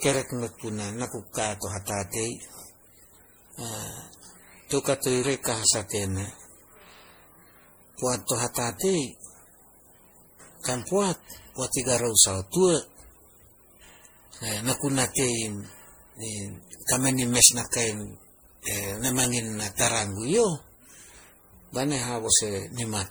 kekerek not puna, na ku ka a to hatatei. Toukato ire i ka as a tena. Poat to hatatei, kan poat, poat i karous ao tuo, na ku nate in- in kame nin mes nakain ne mangin na tara gue youh, bae na habos e nimat